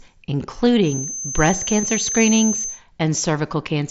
including breast cancer screenings and cervical cancer